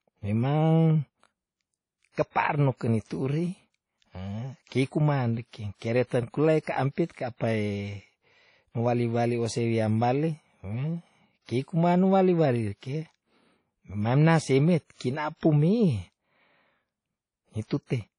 memang ke par no keni ture "heh" kei kuman deking kere tengkulai ka ampit ka apae mo wali wali wose wiambali kei kuman wali wali reke memana simit kinapung mi, ni tute